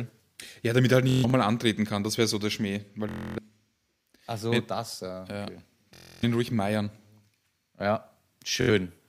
Ja, damit er halt nicht nochmal antreten kann, das wäre so der Schmäh, weil Also nee, das, ah, ja. ja. Die ihn ruhig meiern. Ja, schön,